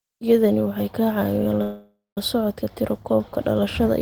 Adeegyadani waxay ka caawiyaan la socodka tirakoobka dhalashada